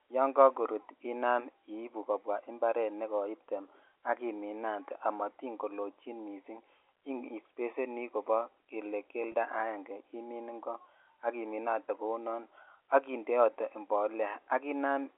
yon kakorut inam ibuu kobwaa impar nekoitemen ala iminate amatin kolochin missing Isbeseni kildo aenge ak iminatee kou non ak indeote impolea ak inam